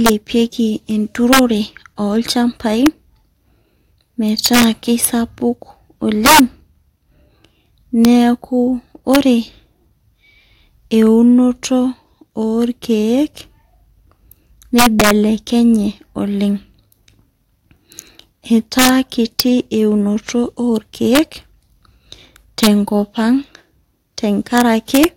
neilepiki enturore olchampai. metaa kisapuk oleng, neeku ore eunoto oolkeek, neibelekenye oleng. etaa kiti eunoto olkeek. tenkop ang, tenakaraki